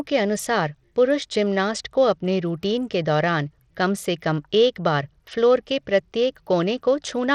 के अनुसार पुरुष जिमनास्ट को अपने रूटीन के दौरान कम से कम एक बार फ़्लोर के प्रत्येक कोने को छूना